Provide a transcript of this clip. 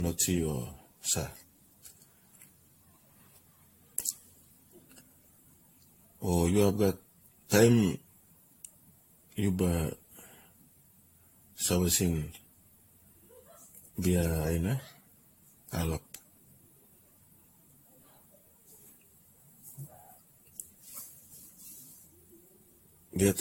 tsi o usait. O uaxap taim u ba save siin ba aina axap bia